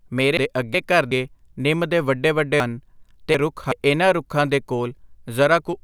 ਮੇਰੇ ਘਰ ਦੇ ਅੱਗੇ ਨਿੰਮ ਦੇ ਵੱਡੇ ਵੱਡੇ ਰੁੱਖ ਹਨ, ਤੇ ਇਹਨਾਂ ਰੁੱਖਾਂ ਦੇ ਕੋਲ ਜ਼ਰਾ ਕੁ